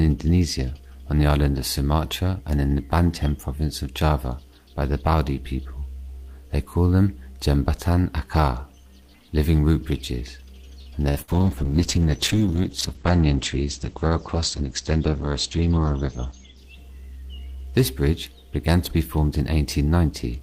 Indonesia, on the island of Sumatra and in the Banten province of Java by the Baduy people. They call them Jembatan Akar, living root bridges, and they're formed from knitting the two roots of banyan trees that grow across and extend over a stream or a river. This bridge began to be formed in 1890